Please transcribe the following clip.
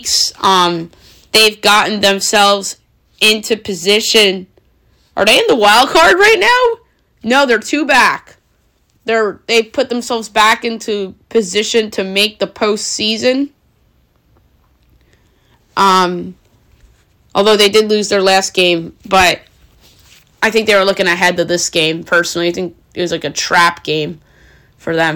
weeks. Um, they've gotten themselves into position. Are they in the wild card right now? No, they're two back they're they put themselves back into position to make the postseason. Um, although they did lose their last game, but I think they were looking ahead to this game personally. I think it was like a trap game for them.